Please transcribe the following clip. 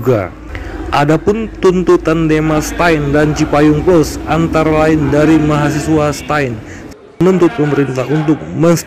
juga. Adapun tuntutan Dema Stein dan Cipayung Plus antara lain dari mahasiswa Stein menuntut pemerintah untuk